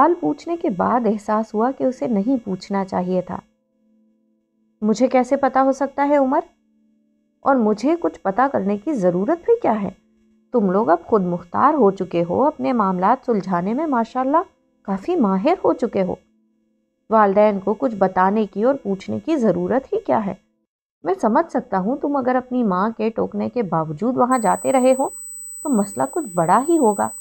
पूछने के बाद एहसास हुआ कि उसे नहीं पूछना चाहिए था मुझे कैसे पता हो सकता है उमर और मुझे कुछ पता करने की ज़रूरत भी क्या है तुम लोग अब खुद मुख्तार हो चुके हो अपने मामला सुलझाने में माशाल्लाह काफ़ी माहिर हो चुके हो वालदेन को कुछ बताने की और पूछने की ज़रूरत ही क्या है मैं समझ सकता हूँ तुम अगर अपनी माँ के टोकने के बावजूद वहाँ जाते रहे हो तो मसला कुछ बड़ा ही होगा